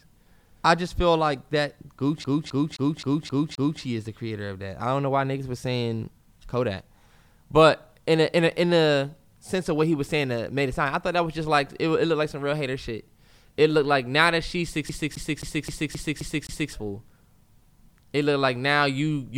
I just feel like that Gucci is the creator of that. I don't know why niggas were saying Kodak, but in a in a in a sense of what he was saying that made it sound, I thought that was just like it, it looked like some real hater shit. It looked like now that she's successful, it looked like now you you